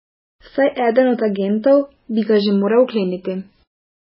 Vsaj eden od agentov bi ga že moral vkleniti.